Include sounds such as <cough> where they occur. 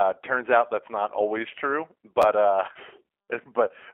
Uh, turns out that's not always true, but uh, <laughs> but